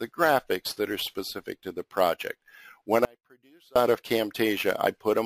The graphics that are specific to the project. When out of Camtasia, I put them